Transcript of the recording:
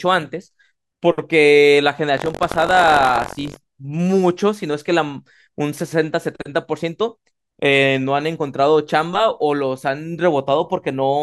hecho antes porque la generación pasada, sí, mucho, si no es que la, un 60-70%, eh, no han encontrado chamba o los han rebotado porque no,